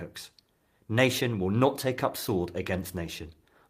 hooks. Nation will not take up sword against nation,